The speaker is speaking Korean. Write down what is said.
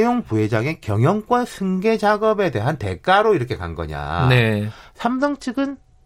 부회장의 경영권 승계 작업에 대한 대가로 이렇게 간 거냐. 네. 삼성 측은